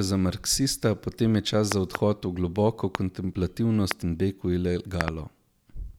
za marksista, potem je čas za odhod v globoko kontemplativnost in beg v ilegalo.